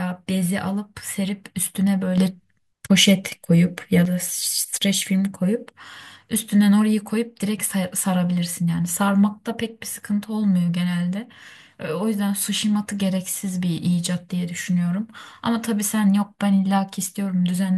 veya bezi alıp serip üstüne böyle poşet koyup ya da streç film koyup üstüne orayı koyup direkt sa- sarabilirsin yani. Sarmakta pek bir sıkıntı olmuyor genelde. E, O yüzden sushi matı gereksiz bir icat diye düşünüyorum. Ama tabii sen yok ben illaki istiyorum düzenli